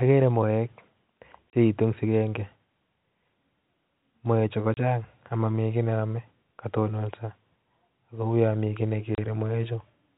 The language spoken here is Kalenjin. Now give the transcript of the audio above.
Akere moek chee itun eng sigeke moek chuu kochang amamii kii nee amee kaa tononso ak unyon Mii kii nee kere